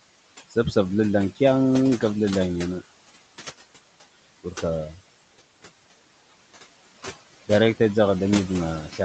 spsə vslal an, kyen, ka v slalan yani wurka direct ka jahada mivən sla